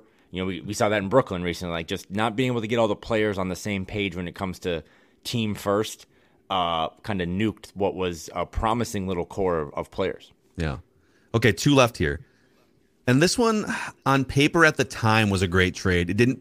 You know, we, we saw that in Brooklyn recently, like just not being able to get all the players on the same page when it comes to team first, uh, kind of nuked what was a promising little core of, of players. Yeah. Okay, two left here. And this one, on paper at the time, was a great trade. It didn't